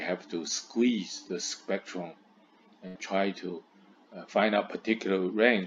have to squeeze the spectrum and try to uh, find a particular range